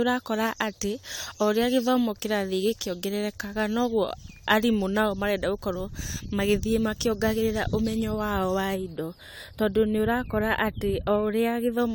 ũrakora atĩ, o ũrĩa gĩthomo kĩrathiĩ gĩkiongererekaga noguo, arimũ nao marenda gũkorwo magĩthiĩ makĩongagĩrĩra ũmenyo wao wa indo. Tondũ nĩũrakora atĩ o ũrĩa gĩthomo